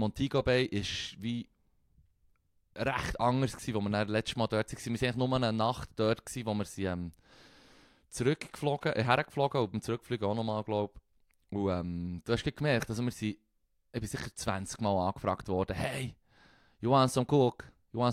Montego Bay ist wie recht anders, gewesen, als wir das letzte Mal dort waren. Wir waren nur eine Nacht dort, als wir sie ähm, zurückgeflogen, äh, hergeflogen und beim Zurückfliegen auch nochmal, glaube ich. Und ähm, du hast gemerkt, dass also wir sie, ich bin sicher 20 Mal angefragt worden, hey, you want some cook? You want